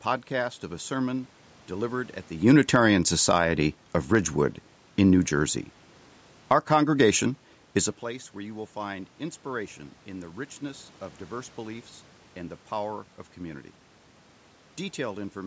podcast of a sermon delivered at the Unitarian Society of Ridgewood in New Jersey. Our congregation is a place where you will find inspiration in the richness of diverse beliefs and the power of community. Detailed